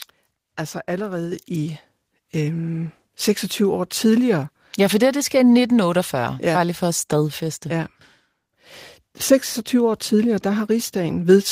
altså allerede i øhm, 26 år tidligere. Ja, for det her, det sker i 1948, ja. bare lige for at stadfeste. Ja. 26 år tidligere, der har rigsdagen